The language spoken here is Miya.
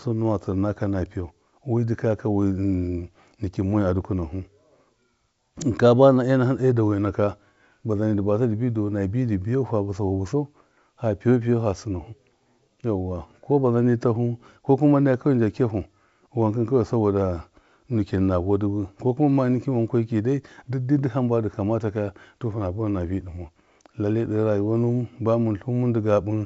ɗɨma na piyau wi dɨkaya ka nikin mɔya dɨkuna fu, hɨnka bana e- dawai naka bazani dɨ baza dɨbi dɔna bi di biyafu fa bɨsafi bɨsau fa piya fu- piyau fa sɨnau, yauwa, kɔ bazani tafu, kɔ kuma nakɨ nda kiyafu sabɔda nikin na vɔ-dɨɓɨ kɔ kuma ma nikin wakɔki duddai duk habbadɨ kamata ka, tɔ hɨna buwana nabi dɨmau lallai de raju wa nuwɨn bamɨn tluwɨn mɨndɨ gabɨ